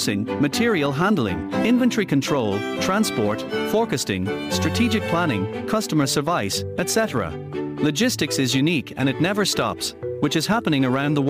material handling, inventory control, transport, forecasting, strategic planning, customer service, etc. Logistics is unique and it never stops, which is happening around the